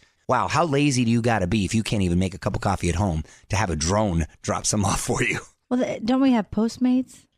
Wow, how lazy do you got to be if you can't even make a cup of coffee at home to have a drone drop some off for you? Well, don't we have Postmates?